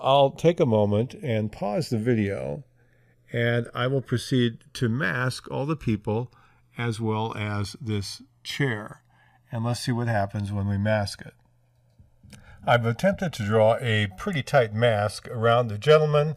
I'll take a moment and pause the video and I will proceed to mask all the people as well as this chair. And let's see what happens when we mask it. I've attempted to draw a pretty tight mask around the gentleman,